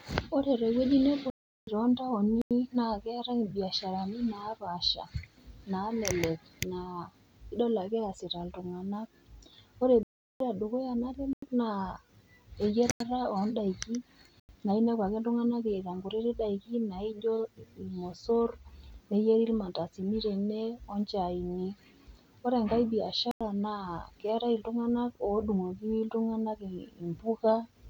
Ore teweji neboreki tontaoni naa keatai imbiasharani naapaasha nalelek naa idol ake easita iltung'ana, ore edukuya nalelek naa eyerata o ndaiki, naa inepu ake iltung'ana eyaita nkutiti daiki naijo ilmosor, neyeri ilmandasini tene oo nchaini. Ore enkai biashara naa keatai iltung'ana odung'oki iltung'ana imboga,